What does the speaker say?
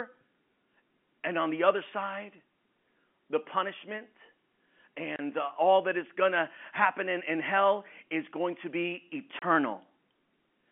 And on the other side, the punishment and uh, all that is going to happen in, in hell is going to be eternal.